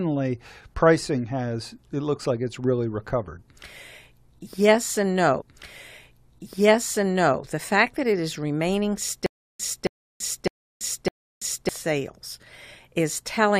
finally pricing has, it looks like it's really recovered. Yes and no. The fact that it is remaining steady sales is telling